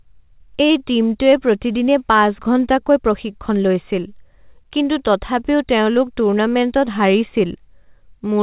এই টীমটোৱে প্ৰতিদিনে পাঁচ ঘণ্টাকৈ প্ৰশিক্ষণ লৈছিল কিন্তু তথাপিও তেওঁলোক টুৰ্নামেণ্টত হাৰিছিল।